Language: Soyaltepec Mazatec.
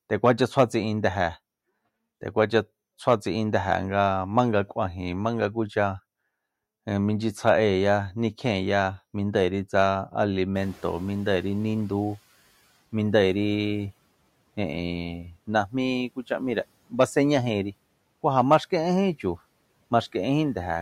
nde kuacha tsjua tsi'ín ndeje nde kuacha tsjua tsin'in ndeje nga jmanga k'uajen jmanga kucha michyitsja'eya nikjienya mindairi tsa alimento mindairi ninduu mindairi ijin najmí kucha m'íre basenñajínri ku ja maxki'énjí chu maxki'énji ndeje